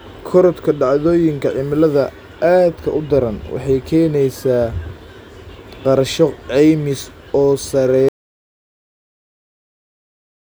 Korodhka dhacdooyinka cimilada aadka u daran waxay keenaysaa kharashyo caymis oo sarreeya